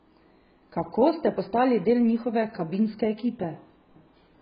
Kako ste postali del njihove kabinske ekipe?